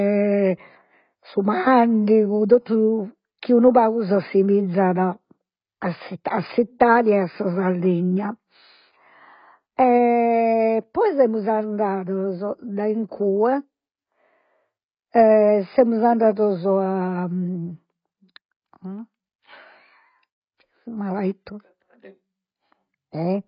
su mandigu, totu chi unu pagu s'assimizan a a s'Italia e a sa Sardigna. E poi semus andados dai incue, semus andados a a malaittu e